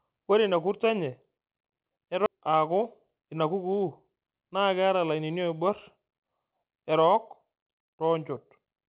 Ore ina kurto enye Eton aaku ina kukuu naa keeta ilainini ooiborr erook toonchot.